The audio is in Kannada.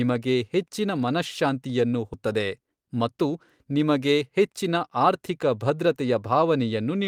ನಿಮಗೆ ಹೆಚ್ಚಿನ ಮನಶ್ಶಾಂತಿಯನ್ನು ನೆರವಾಗುತ್ತದೆ ಮತ್ತು ನಿಮಗೆ ಹೆಚ್ಚಿನ ಆರ್ಥಿಕ ಭದ್ರತೆಯ ಭಾವನೆಯನ್ನು